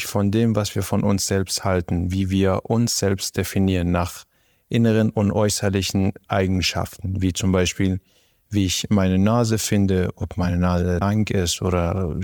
von dem, was wir von uns selbst halten, wie wir uns selbst definieren nach inneren und äußerlichen Eigenschaften, wie zum Beispiel wie ich meine Nase finde, ob meine Nase lang ist oder